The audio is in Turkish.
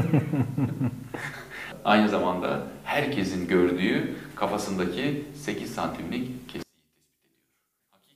aynı zamanda herkesin gördüğü kafasındaki 8 santimlik kesiyi tespit ediyor.